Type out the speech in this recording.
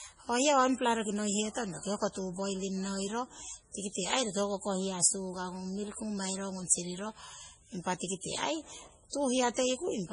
ho hiya wangpara roki noihetong roki hook tuu poiring ngoiro tikite ai roki hook koh hiya sukangung, miriki ngung, mairo ngung siriro, impa tikite ai tuu hiyateiku impa